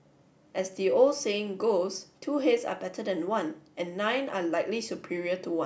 as the old saying goes two heads are better than one and nine are likely superior to